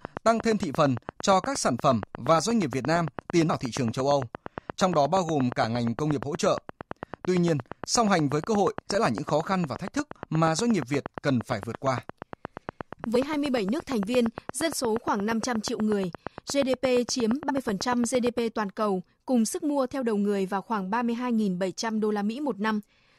tăng thêm thị phần cho các sản phẩm và doanh nghiệp Việt Nam tiến vào thị trường châu Âu, trong đó bao gồm cả ngành công nghiệp hỗ trợ. Tuy nhiên, song hành với cơ hội sẽ là những khó khăn và thách thức mà doanh nghiệp Việt cần phải vượt qua. Với 27 nước thành viên, dân số khoảng 500 triệu người, GDP chiếm 30% GDP toàn cầu, cùng sức mua theo đầu người vào khoảng 32.700 đô la Mỹ một năm.